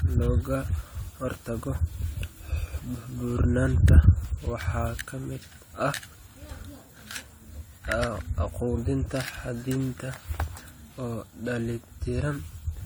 looga hortago buurnaanta waxaa ka mid ah quudin xadidan oo dheellitiran,